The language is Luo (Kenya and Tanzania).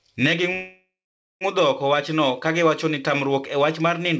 Ne ging`udho oko wachno ka giwacho ni tamruok e wach mar